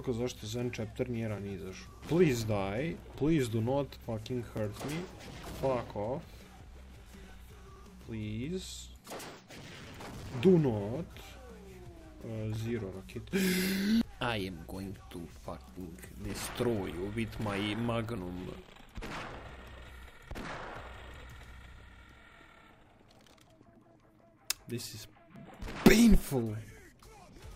zašto Zen Chapter nije ranije izašao. Please die, please do not fucking hurt me, fuck off, please, do not, uh, zero rocket. I am going to fucking destroy you with my magnum. This is painful.